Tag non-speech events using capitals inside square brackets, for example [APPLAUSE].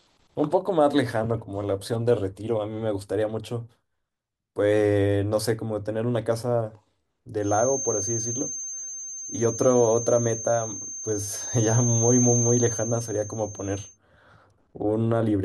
un poco más lejano, como la opción de retiro, a mí me gustaría mucho, pues, no sé, como tener una casa de lago, por así decirlo. Y otro, otra meta, pues [LAUGHS] ya muy, muy, muy lejana sería como poner una